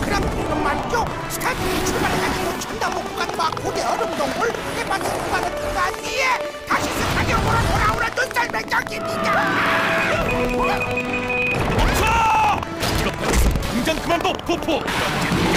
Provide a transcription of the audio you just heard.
그랑프리 반경 스타킹를 출발해가지고 천다무 구간과 고대 얼음동굴 해마천 구간을 통과한 뒤에 다시 스타디움으로 돌아오는 눈살 매장입니다 멈춰! 이것밖에서 당장 그만둬 포포!